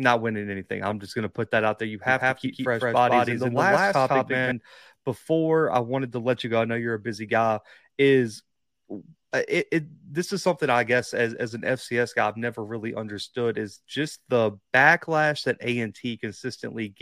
not winning anything. I'm just going to put that out there. You have to keep fresh bodies. And the last topic, man, before I wanted to let you go. I know you're a busy guy. Is uh, it, it, this is something I guess as as an FCS guy I've never really understood is just the backlash that A and T consistently